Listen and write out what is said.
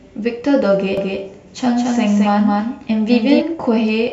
Victor Doggett Cheng Tsang Man and Vivien Quahe